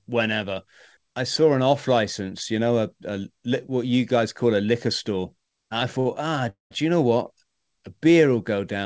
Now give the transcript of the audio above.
whenever. I saw an off license, you know, a, a what you guys call a liquor store. And I thought, ah, do you know what? A beer will go down